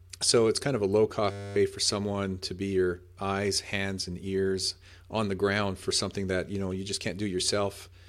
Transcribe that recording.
so it's kind of a low cost way for someone to be your eyes, hands, and ears on the ground for something that you know you just can't do yourself.